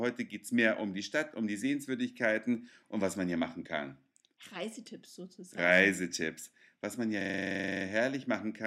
heute geht es mehr um die Stadt, um die Sehenswürdigkeiten und was man hier machen kann. Reisetipps sozusagen. Reisetipps. Was man ja herrlich machen